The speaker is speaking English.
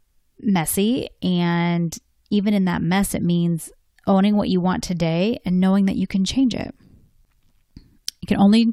messy. And even in that mess, it means owning what you want today and knowing that you can change it. You can only